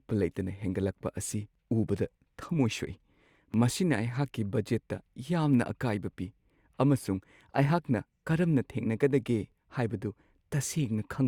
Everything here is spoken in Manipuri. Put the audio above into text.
ꯂꯦꯞꯄ ꯂꯩꯇꯅ ꯍꯦꯟꯒꯠꯂꯛꯄ ꯑꯁꯤ ꯎꯕꯗ ꯊꯝꯃꯣꯏ ꯁꯣꯛꯏ ꯫ ꯃꯁꯤꯅ ꯑꯩꯍꯥꯛꯀꯤ ꯕꯖꯦꯠꯇ ꯌꯥꯝꯅ ꯑꯀꯥꯏꯕ ꯄꯤ, ꯑꯃꯁꯨꯡ ꯑꯩꯍꯥꯛꯅ ꯀꯔꯝꯅ ꯊꯦꯡꯅꯒꯗꯒꯦ ꯍꯥꯏꯕꯗꯨ ꯇꯁꯦꯡꯅ ꯈꯪꯗ꯭ꯔꯦ